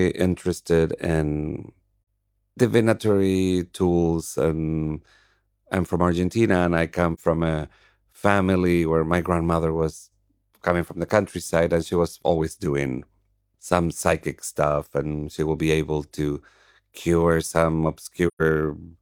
interested in divinatory tools and I'm from Argentina and I come from a family where my grandmother was coming from the countryside and she was always doing some psychic stuff and she will be able to cure some obscure